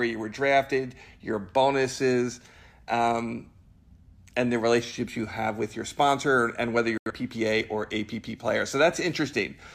you were drafted, your bonuses, um, and the relationships you have with your sponsor, and whether you're PPA or APP player. So that's interesting.